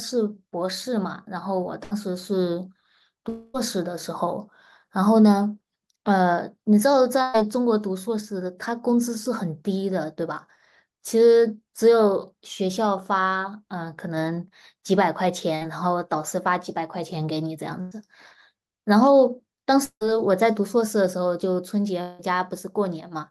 是博士嘛，然后我当时是读士的时候，然后呢，呃，你知道在中国读硕士的他工资是很低的，对吧？其实只有学校发，嗯、可能几百块钱，然后导师发几百块钱给你这样子。然后当时我在读硕士的时候，就春节回家不是过年嘛，